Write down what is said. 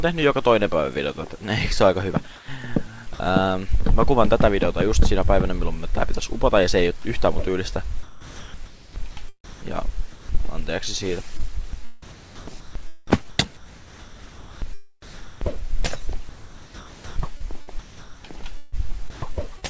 tehnyt joka toinen päivä videota, että eikö se aika hyvä. Ähm, mä kuvan tätä videota just siinä päivänä, milloin me tää pitäisi upota ja se ei ole yhtään mun tyylistä. Ja anteeksi siitä.